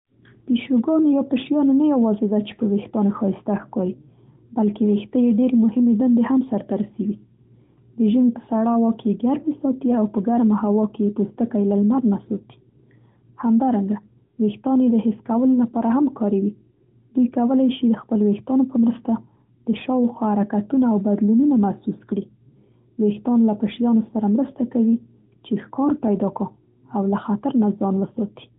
پیشوګانې یا پشیانې نه یوازې دا چې په وېښتانو ښایسته ښکاري، بلکې وېښته یې ډېرې مهمې دندې هم سرته رسوي. د ژمي په سړه هوا کې یې ګرمې ساتي او په ګرمه هوا کې یې پوستکی له لمر نه ساتي. همدارنګه، ویښتان یې د حس کولو لپاره هم کار کوي، دوی کولی شي د خپلو ویښتانو په مرسته د شاوخوا حرکتونه او بدلونونه محسوس کړي. ویښتان له پشیانو سره مرسته کوي چې ښکار پیدا کا او له خطره ځان وساتي.